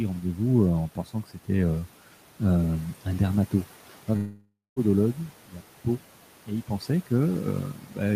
rendez-vous euh, en pensant que c'était euh, un dermato. Parce podologue, il y a peau et il pensait que bah,